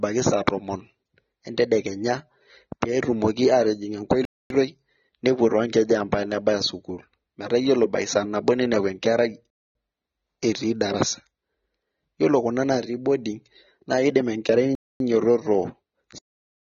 ebaiki saa tomon entedekenya, pee etumoki aatijing enkoitoi, nepuo too nkejek mpaka nebaya sukuul, metaa iyiolo by saa nabo ninepu enkerai etii darasa. Iyiolo Kuna natii boning naa kidim enkerai ninyiototo